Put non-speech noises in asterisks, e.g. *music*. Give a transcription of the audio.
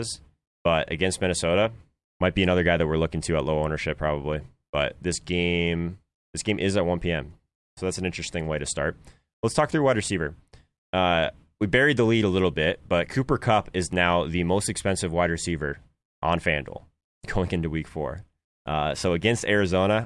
But against Minnesota, might be another guy that we're looking to at low ownership probably. But this game, this game is at 1 p.m. So that's an interesting way to start. Let's talk through wide receiver. Uh, we buried the lead a little bit, but Cooper Kupp is now the most expensive wide receiver on FanDuel *laughs* going into week four. Uh, so against Arizona,